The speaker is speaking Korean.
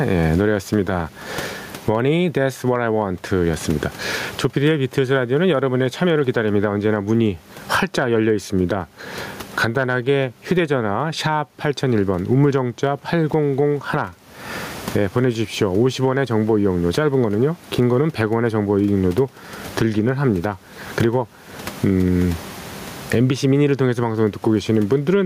예, 노래였습니다. Money, That's What I Want 였습니다. 조피디의 비틀스 라디오는 여러분의 참여를 기다립니다. 언제나 문이 활짝 열려 있습니다. 간단하게 휴대전화 샵 8001번 우물정자 8001 예, 보내주십시오. 50원의 정보 이용료 짧은 거는요. 긴 거는 100원의 정보 이용료도 들기는 합니다. 그리고 음, MBC 미니를 통해서 방송을 듣고 계시는 분들은